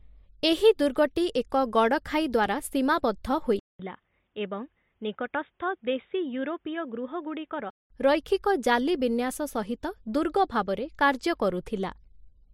ଏହି ଦୁର୍ଗଟି ଏକ ଗଡ଼଼ଖାଇ ଦ୍ୱାରା ସୀମାବଦ୍ଧ ହୋଇଥିଲା ଏବଂ ନିକଟସ୍ଥ ଦେଶୀ ୟୁରୋପୀୟ ଗୃହଗୁଡ଼ିକର ରୈଖିକ ଜାଲି ବିନ୍ୟାସ ସହିତ ଦୁର୍ଗ ଭାବରେ କାର୍ଯ୍ୟ କରୁଥିଲା ।